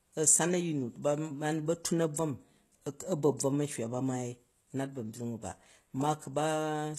a̱ san a̱yin nu, ba mu ba̱ tun a̱bvom, a̱ ba bvom a̱ hywa ba maai nat bu̱ a̱nbyring u ba, ma ku̱ ba